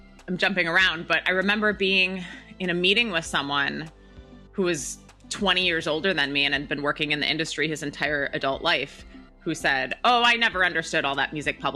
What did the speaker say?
I'm jumping around, but I remember being in a meeting with someone who was 20 years older than me and had been working in the industry his entire adult life who said, "Oh, I never understood all that music